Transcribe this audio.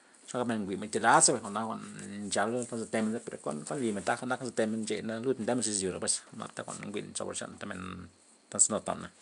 xa gabmen njwi'men thib ladxaba jwa'na jwa'n nchal ta nzitemen per kuan- kuan limen taja nketemen ncheya na lud ndemen izyore pues jwa'na jwa'n njwi'n sobre chan ti men nzonu tan.